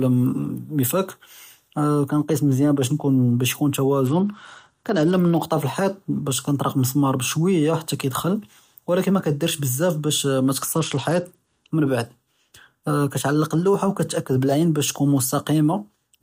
מפכּ, נקס מזיאן בש יכון תאוזן, כנעְלם אלנוקטה פלאלחיט באש נטרוק מסמאר בשויה חתא כיכְּדכל ולכּן מדירש בזאף באש מתכּסרש אלחיט, מןבעד כתעלק אללאוח'ה וכּתאכּד בּלעין בש תכון מסתקימה,